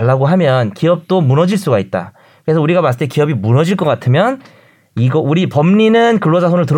달라고 하면 기업도 무너질 수가 있다. 그래서 우리가 봤을 때 기업이 무너질 것 같으면 이거 우리 법리는 근로자 손을